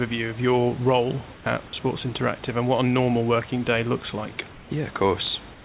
overview of your role at Sports Interactive and what a normal working day looks like? Yeah, of course.